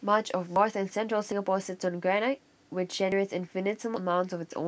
much of north and central Singapore sits on granite which generates infinitesimal amounts of its own